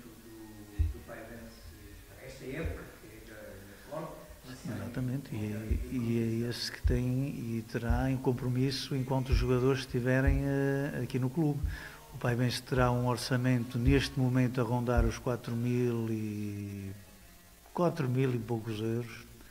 do, do Paidense para esta época, que é forte. Exatamente, e, é, e, é esse que tem e terá em compromisso enquanto os jogadores estiverem eh, aqui no clube. Paibense terá um orçamento neste momento a rondar os 4 mil e, 4 mil e poucos euros,